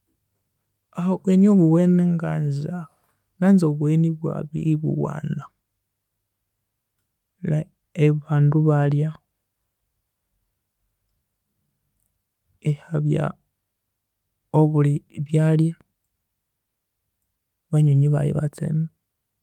Aha obugheni obuwene nganza nganza obugheni ebwa ebuwana abandu ebalhya, ehabya obulhi byalhya banyoni baghe ebatsema